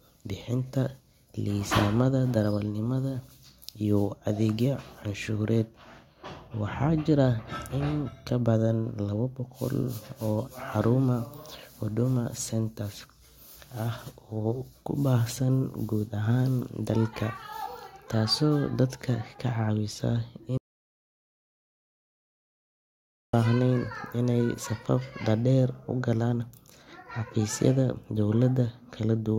bixinta liisamada darawalnimada, iyo adeegyo canshuureed. Waxaa jira in ka badan laba boqol oo xarumo Huduma Centres ah oo ku baahsan guud ahaan dalka, taasoo dadka ka caawisa in baahnayn inay safaf dhaadheer u galaan xafiisyada dowladda kala duwan.